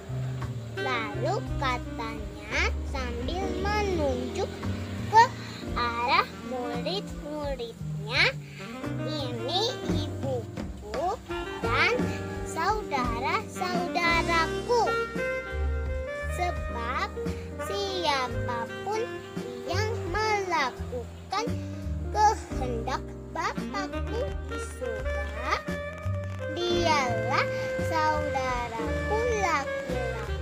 Lalu katanya sambil menunjuk ke arah murid-muridnya, ini ibuku dan saudara-saudaraku. Sebab siapapun yang melakukan kehendak Bapakku di surga, dialah saudaraku